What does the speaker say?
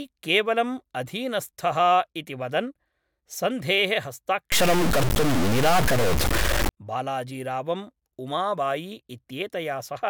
केवलं अधीनस्थः इति वदन्, सन्धेः हस्ताक्षरं कर्तुं निराकरोत्, बालाजीरावं उमाबाई इत्येतया सह